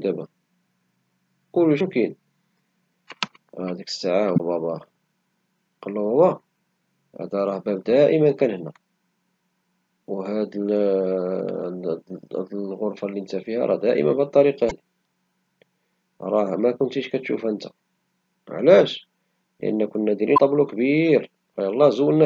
كنشوفو ، ديك الساعة باباه: قالو بابا هد الباب راه كان دايما هنا وهد الغرفة لي انت فيها راه دايما بهد الطريقة، وانت مكنتيش كتشوفها، علاش؟ لأن راه كنا ديرنا الطابلو كبير وراه يلاه زولناه